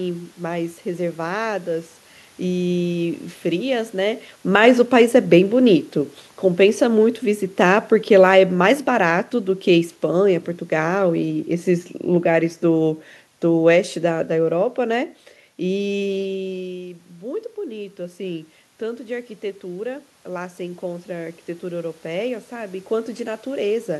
bem mais reservadas e frias, né? Mas o país é bem bonito. Compensa muito visitar, porque lá é mais barato do que Espanha, Portugal e esses lugares do, do oeste da, da Europa, né? E muito bonito, assim, tanto de arquitetura, lá se encontra arquitetura europeia, sabe? Quanto de natureza.